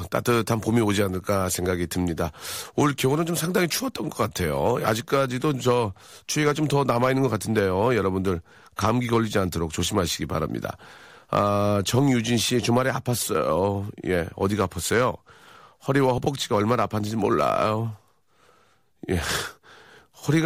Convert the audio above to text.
따뜻한 봄이 오지 않을까 생각이 듭니다. 올 겨울은 좀 상당히 추웠던 것 같아요. 아직까지도 저 추위가 좀 더 남아있는 것 같은데요. 여러분들 감기 걸리지 않도록 조심하시기 바랍니다. 아, 정유진 씨 주말에 아팠어요. 예, 어디가 아팠어요? 허리와 허벅지가 얼마나 아팠는지 몰라요. 예.